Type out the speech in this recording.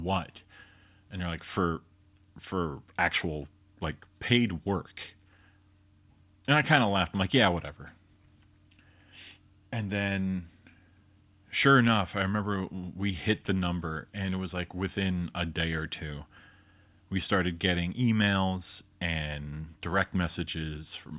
what? And they're like, for for actual like paid work. And I kind of laughed. I'm like, yeah, whatever and then sure enough, I remember we hit the number, and it was like within a day or two, we started getting emails and direct messages from